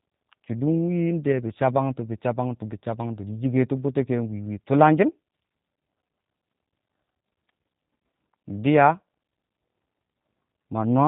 shɪidɛ winda bɪ shabangtɔ dɪ yik5tʊ bʊtɔ kɛ ingwiwi tʊlangshin, dɪya ma nwaam